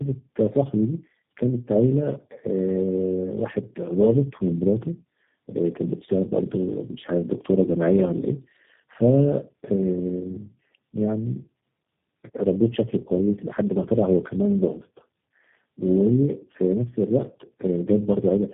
اخدت صاحبي دي كانت عيله آه، واحد ضابط ومراته آه، كانت بتشتغل برضو مش عارف دكتوره جامعيه ولا ايه ف آه، يعني ربوه بشكل كويس لحد ما طلع هو كمان ضابط وفي نفس الوقت آه، جت برضو عيله